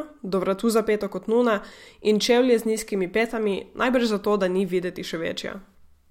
do vratu zapeto kot nuna, in čevlje z nizkimi petami, najbrž zato, da ni videti še večja.